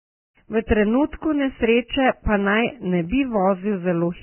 V trenutku nesreče pa naj ne bi vozil zelo